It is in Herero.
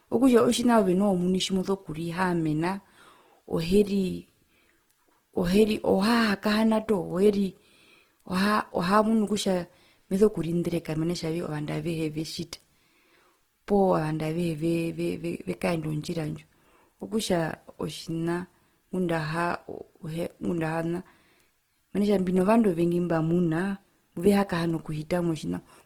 okutja otjina ove noho omuni tjimoso kurihaamena oherii oheri ohahakahana toho oheri oha ohamunu kutja meso kurindereka mena rokutjavi ovandu avehe vetjita poo ovandu avehe ve ve vekaenda ondjira ndjo, okutja otjina ngunda oha ohiya ngunda ohana mena rokutja mbino vandu ovengi mbumbamuna mbevehakahana okuhita motjina